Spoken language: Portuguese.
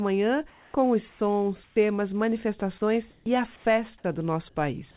amanhã com os sons, temas, manifestações e a festa do nosso país